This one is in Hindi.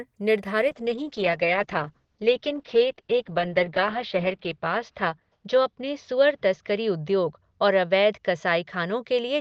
निर्धारित नहीं किया गया था, लेकिन खेत एक बंदरगाह शहर के पास था जो अपने सुअर तस्करी उद्योग और अवैध कसाईखानों के लिए